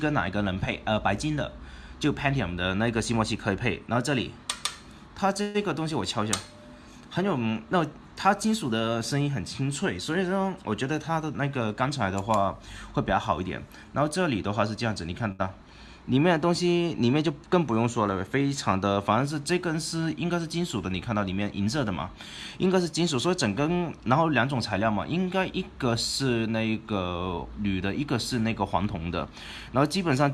跟哪一个能配？呃，白金的就 Pentium 的那个吸墨器可以配。然后这里它这个东西我敲一下。很有那，它金属的声音很清脆，所以说我觉得它的那个钢材的话会比较好一点。然后这里的话是这样子，你看到。里面的东西里面就更不用说了，非常的，反正是这根是应该是金属的，你看到里面银色的嘛，应该是金属，所以整根然后两种材料嘛，应该一个是那个铝的，一个是那个黄铜的，然后基本上